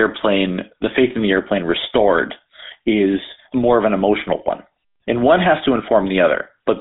airplane, the faith in the airplane restored, is more of an emotional one, and one has to inform the other. But